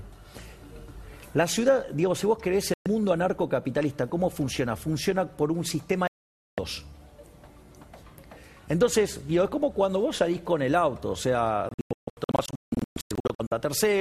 La ciudad, digo, si vos querés el mundo anarcocapitalista, ¿cómo funciona? Funciona por un sistema seguros. Entonces, digo, es como cuando vos salís con el auto, o sea, digo, vos tomás un seguro contra terceros